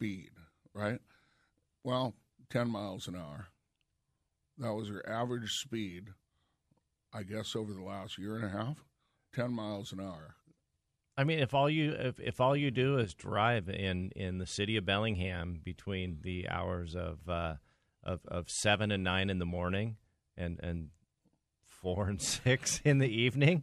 speed, right? Well, 10 miles an hour. That was her average speed, I guess, over the last year and a half, 10 miles an hour. I mean, if all you if, if all you do is drive in in the city of Bellingham between the hours of uh, of of seven and nine in the morning, and and four and six in the evening,